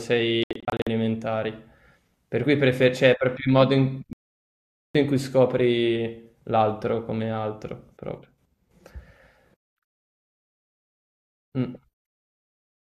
sei alle elementari. Per cui prefer- cioè, è proprio il modo in- il in cui scopri l'altro come altro, proprio. Mm,